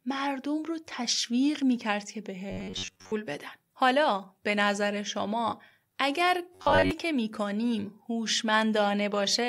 مردم رو تشویق کرد که بهش پول بدن. حالا به نظر شما اگر کاری که میکنیم هوشمندانه باشه